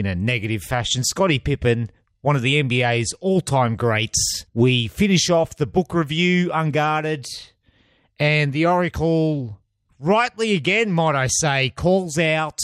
a negative fashion. Scottie Pippen, one of the NBA's all-time greats. We finish off the book review unguarded, and the Oracle, rightly again, might I say, calls out